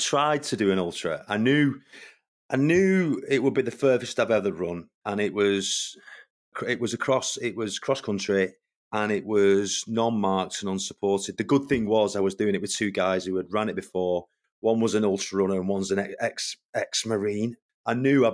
tried to do an ultra. I knew, I knew it would be the furthest I've ever run, and it was, it was across, it was cross country, and it was non-marked and unsupported. The good thing was I was doing it with two guys who had ran it before. One was an ultra runner, and one's an ex ex marine. I knew I'd